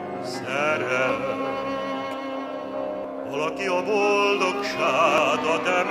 szeretek. Valaki a boldogságát a